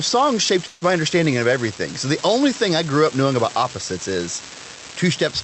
songs shaped my understanding of everything. So the only thing I grew up knowing about opposites is two steps